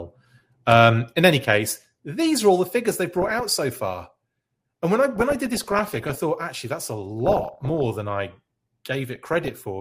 Um, in any case, these are all the figures they've brought out so far. And when I when I did this graphic, I thought actually that's a lot more than I gave it credit for.